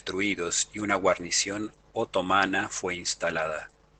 destruidos y una guarnición otomana fue instalada.